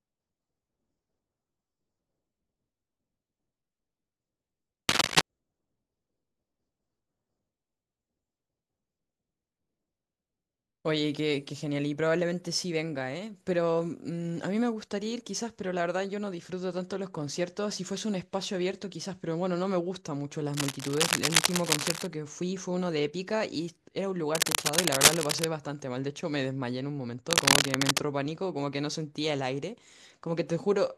Oye, qué, qué genial, y probablemente sí venga, ¿eh? Pero mm, a mí me gustaría ir quizás, pero la verdad yo no disfruto tanto los conciertos. Si fuese un espacio abierto quizás, pero bueno, no me gustan mucho las multitudes. El último concierto que fui fue uno de Épica y era un lugar techado y la verdad lo pasé bastante mal. De hecho, me desmayé en un momento, como que me entró pánico, como que no sentía el aire, como que te juro,